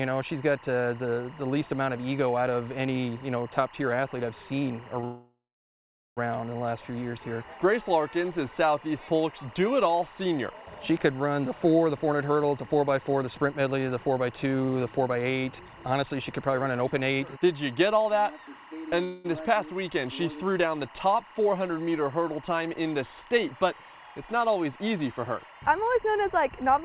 know, she's got uh, the, the least amount of ego out of any, you know, top tier athlete I've seen around in the last few years here. Grace Larkins is Southeast Polk's do-it-all senior. She could run the four, the 400 hurdles, the four by four, the sprint medley, the four by two, the four by eight. Honestly, she could probably run an open eight. Did you get all that? And this past weekend, she threw down the top 400 meter hurdle time in the state, but it's not always easy for her. I'm always known as like not